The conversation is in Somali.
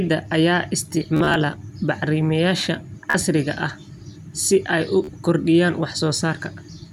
ayaa isticmaala bacrimiyeyaasha casriga ah si ay u kordhiyaan wax soo saarka.